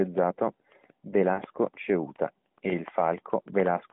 ribattezzato "Velasco-Ceuta" e il Falco "Velasco-Melilla".